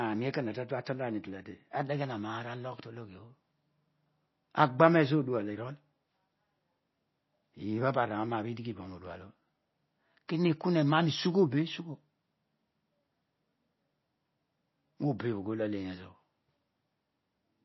aarol ekona tatu atolani delede adeghena naar alogh tologhio bho agbanezo odual irol ibho parana bho idighi bo nodual obho kine kun enan esugh be isugho mobo ebhug olo alegh ezobho